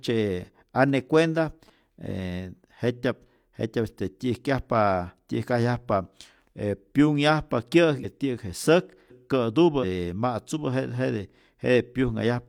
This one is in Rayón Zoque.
jejtzye ane'kuenta ee jet'tyap jet'tyap este tyi'yäjkyajpa tyi'yäjkajyajpa tyiyäjkajyajpa e pyunhyajpa kyä'ji'k je ti'yäk je säk kä'tupä este ma'tzupä jete jete jete pyujnhayajpa